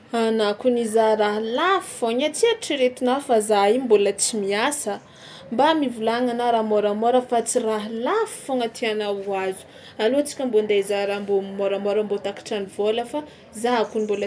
Anà koa nizaha raha lafo foagna ai, tsy eritreretinao fa za io mbôla tsy miasa, mba miviliagna anà raha môramôra fa tsy raha lafo foagna tianà ho azo, alô tsika mbô andeha hizaha raha mbô môramôra mbô takatran'ny vôla fa za kony mbola